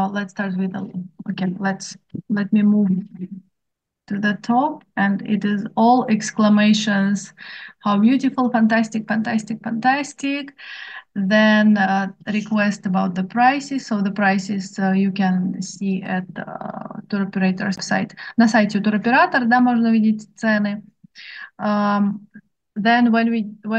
let's start with, the. okay, let's, let me move to the top, and it is all exclamations. How beautiful, fantastic, fantastic, fantastic. Uh, Then uh, request about the prices. So the prices uh, you can see at uh, tour operator's website. На сайте tour да, можно видеть цены. Um, then when we when